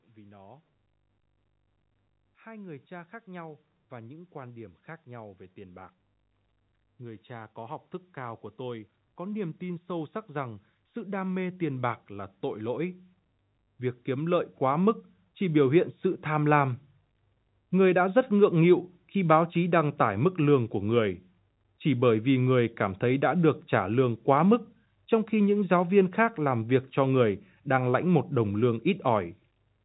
vì nó hai người cha khác nhau và những quan điểm khác nhau về tiền bạc người cha có học thức cao của tôi có niềm tin sâu sắc rằng sự đam mê tiền bạc là tội lỗi. Việc kiếm lợi quá mức chỉ biểu hiện sự tham lam. Người đã rất ngượng nghịu khi báo chí đăng tải mức lương của người, chỉ bởi vì người cảm thấy đã được trả lương quá mức, trong khi những giáo viên khác làm việc cho người đang lãnh một đồng lương ít ỏi.